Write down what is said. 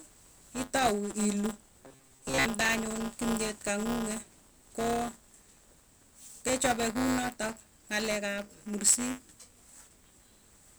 itau iluu iamde anyunn kimyet kang'ung'e koo kechopee kounotok ng'alek ap mursik